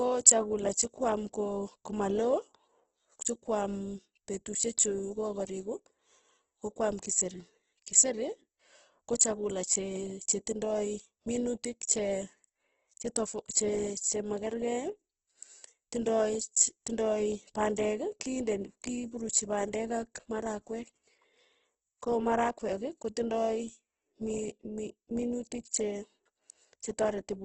chakula che kwaam ko- komalo chukwaam petushe chu kokoriku, ko kwaam kiseri, kiseri ko chakula che- chetindoi minutik che che tofa che- che makerkei, tindoi ch tindoi pandek, kindeni kipuruchi pandek ak marakwek, ko marakwek ii kotindai mi- mi- minutik che- chetareti